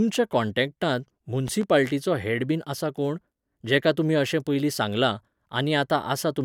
तुमच्याकॉन्टॅक्टांत मुन्सिपालटीचो हेडबीन आसा कोण? जेका तुमी अशें पयलीं सांगलां, आनी आतां आसा